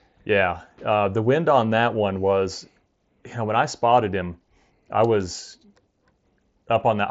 yeah. Uh, the wind on that one was you know, when I spotted him, I was up on that